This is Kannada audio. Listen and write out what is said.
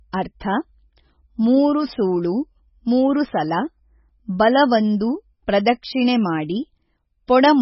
ಅರ್ಥ ಮೂಱು ಸೂೞು ಮೂರು ಸಲ ಬಲವಂದು ಪ್ರದಕ್ಷಿಣೆ ಮಾಡಿ